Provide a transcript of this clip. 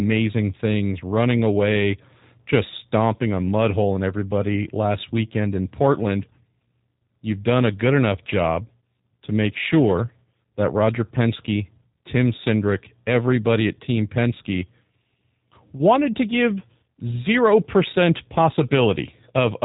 amazing things, running away, just stomping a mud hole in everybody last weekend in Portland. You've done a good enough job to make sure that Roger Penske, Tim Cindric, everybody at Team Penske wanted to give 0% possibility of